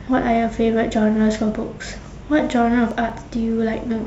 what are your favourite genres of books what genre of art do you like most